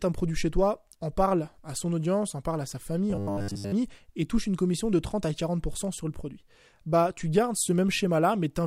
un produit chez toi en parle à son audience, en parle à sa famille, en parle à ses amis et touche une commission de 30 à 40% sur le produit. Bah, tu gardes ce même schéma-là, mais